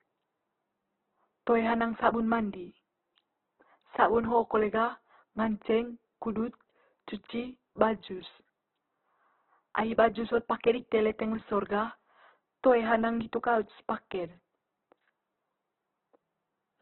Toe hanang sabun mandi, sabun ho'o kole gah nganceng kudut cuci baju's. Ai baju sot pake dite leteng leso'r gah toe hanang nggitu kaut's pake'r.